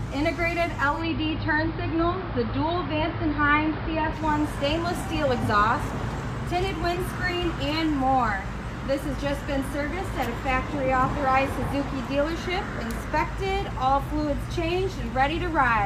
integrated LED turn signals, the dual Vance & Hines CS1 stainless steel exhaust, tinted windscreen, and more. This has just been serviced at authorized Suzuki dealership, inspected, all fluids changed, and ready to ride.